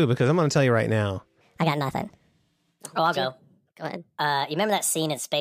Because I'm going to tell you right now, I got nothing. Oh, I'll go. Go ahead. Uh, you remember that scene in